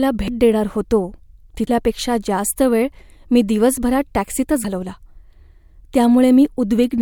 भेट देणार होतो तिथल्यापेक्षा जास्त वेळ मी दिवसभरात टॅक्सीतच घालवला त्यामुळे मी उद्विग्न